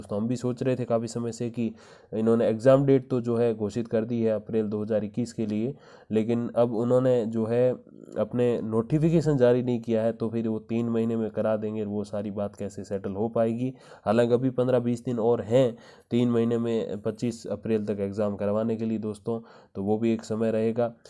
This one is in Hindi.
दोस्तों हम भी सोच रहे थे काफ़ी समय से कि इन्होंने एग्ज़ाम डेट तो जो है घोषित कर दी है अप्रैल 2021 के लिए लेकिन अब उन्होंने जो है अपने नोटिफिकेशन जारी नहीं किया है तो फिर वो तीन महीने में करा देंगे वो सारी बात कैसे सेटल हो पाएगी हालांकि अभी पंद्रह बीस दिन और हैं तीन महीने में पच्चीस अप्रैल तक एग्ज़ाम करवाने के लिए दोस्तों तो वो भी एक समय रहेगा